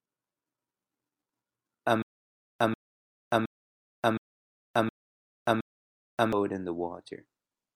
A boat in the water.